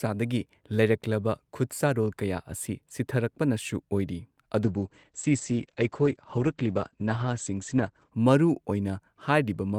ꯃꯍꯧꯁꯥꯗꯒꯤ ꯂꯩꯔꯛꯂꯕ ꯈꯨꯠꯁꯥꯔꯣꯜ ꯀꯌꯥ ꯑꯁꯤ ꯁꯤꯊꯔꯛꯄꯅꯁꯨ ꯑꯣꯏꯔꯤ ꯑꯗꯨꯕꯨ ꯁꯤꯁꯤ ꯑꯩꯈꯣꯏ ꯍꯧꯔꯛꯂꯤꯕ ꯅꯍꯥꯁꯤꯡꯁꯤꯅ ꯃꯔꯨꯑꯣꯏꯅ ꯍꯥꯏꯔꯤꯕ